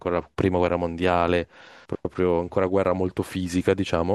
ancora prima guerra mondiale, proprio ancora guerra molto fisica, diciamo,